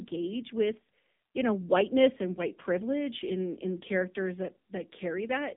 engage with you know whiteness and white privilege in in characters that that carry that